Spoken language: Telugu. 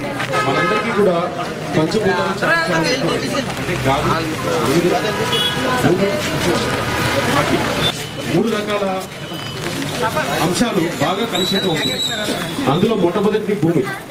మనందరికీ కూడా పంచభూతాలు అంటే గాలి భూమి మూడు రకాల అంశాలు బాగా కలిసినట్టు ఉంటాయి అందులో మొట్టమొదటిది భూమి